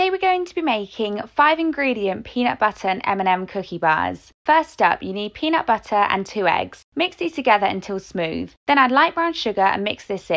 we're going to be making 5 ingredient peanut butter and M&M cookie bars. First up you need peanut butter and 2 eggs. Mix these together until smooth. Then add light brown sugar and mix this